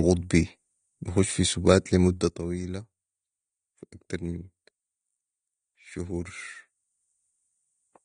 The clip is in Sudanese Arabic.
القطبي بخش في ثبات لي مده طويله لاكتر من شهور